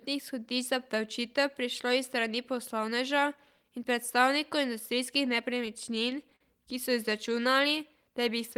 izhodišč za obdavčitev prišlo iz strani poslovnežev in predstavnikov industrijskih nepremičnin, ki so izračunali, da bi jih